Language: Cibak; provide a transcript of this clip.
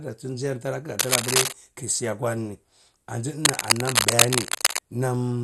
tun ziyar tara lapri dar tara hapri kiyisi yakwani ni ane ina ani nam bayani